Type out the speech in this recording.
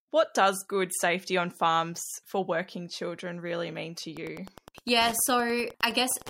What does good safety on farms for working children really mean to you? Yeah, so I guess